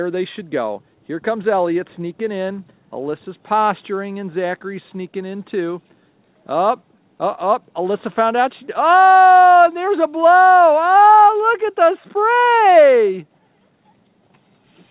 they should go. Here comes Elliot sneaking in. Alyssa's posturing, and Zachary's sneaking in too. Up, up, up. Alyssa found out she. Oh, there's a blow. Oh, look at the spray.